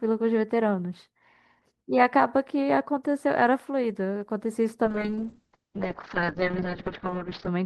com os veteranos. E acaba que aconteceu, era fluido. Acontecia isso também, né? com- Fazer amizade com os calouros também,